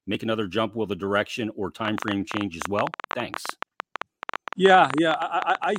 Make another jump? Will the direction or time frame change as well? Thanks. Yeah, yeah. I, I